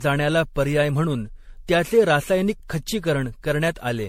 जाण्याला पर्याय म्हणून त्याचे रासायनिक खच्चीकरण करण्यात आले.